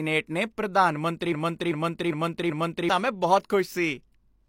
Senate ਨੇ ਪ੍ਰਧਾਨ ਮੰਤਰੀ ਤਾਂ ਮੈਂ ਬਹੁਤ ਖੁਸ਼ ਸੀ।